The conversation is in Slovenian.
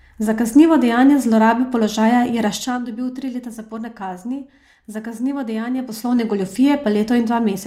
Za kaznivo dejanje zlorabe položaja je Raščan dobil tri leta zaporne kazni, za kaznivo dejanje poslovne goljufije pa leto in dva